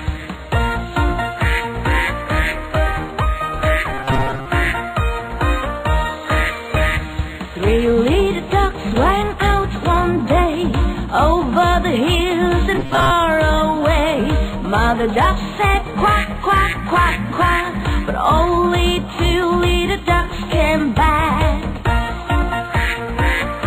Three little ducks went out one day over the hills. Mother duck said quack, quack, quack, quack, but only two little ducks came back.